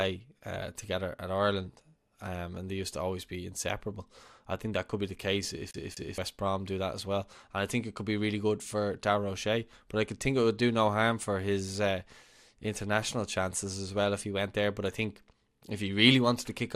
play uh, together at Ireland. Um, and they used to always be inseparable. I think that could be the case if West Brom do that as well, and I think it could be really good for Darrochay, O'Shea. But I could think it would do no harm for his uh, international chances as well if he went there. But I think if he really wants to kick